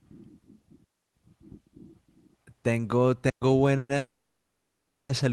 Tengo, tengo buena salud,